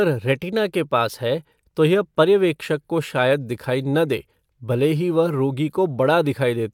retina के पास है, तो यह पर्यवेक्षक को शायद दिखाई न दे, भले ही वह रोगी को बड़ा दिखाई देता